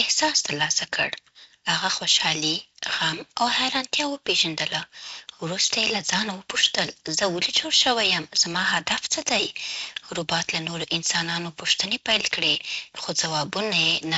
احساس تر لاسه کړ. هغه خوشحالي، غم، او حېرانتیا وپېژندله. وروسته یې له ځانه وپوښتل: زه ولې جوړ شوی یم؟ زما هدف څه دی؟ روبوټ له نورو انسانانو پوښتنې پیل کړې، خو ځوابونه‌یې